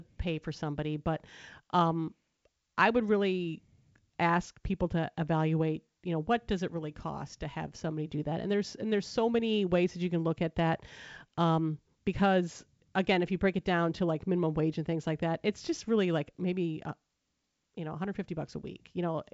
pay for somebody, but, um, I would really ask people to evaluate you know what does it really cost to have somebody do that and there's and there's so many ways that you can look at that um, because again if you break it down to like minimum wage and things like that it's just really like maybe uh, you know 150 bucks a week you know